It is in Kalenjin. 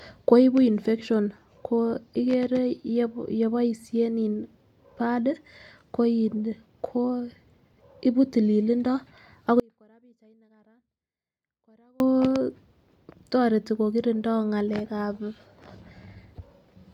koibun infection ko ikere ye yeboishen iin bard ko ibu tililindo ak koo toreti kokirindoo ngalekab